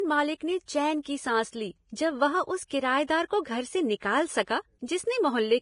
मालिक ने चैन की साँस ली जब वह उस करायेदार को घर से निकाल सका जिसने मोहल्ले